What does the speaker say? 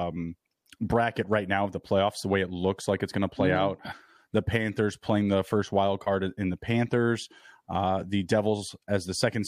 um, bracket right now of the playoffs. The way it looks like it's going to play mm-hmm. out. The Panthers playing the first wild card in the Panthers. Uh, the Devils as the second